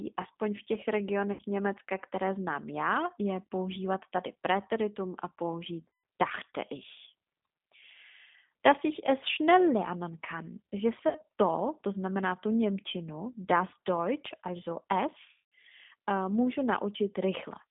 aspoň v těch regionech Německa, které znám já, je používat tady preteritum a použít dachte ich dass ich es schnell lernen kann, že se to, to znamená tu Němčinu, das Deutsch, also es, äh, můžu naučit rychle.